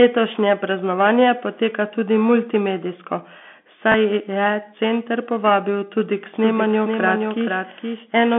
Letošnje praznovanje poteka tudi multimedijsko, saj je center povabil tudi k snemanju kratkih